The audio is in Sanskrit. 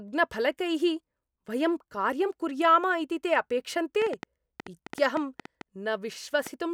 भग्नफलकैः वयं कार्यं कुर्याम इति ते अपेक्षन्ते इत्यहं न विश्वसितुं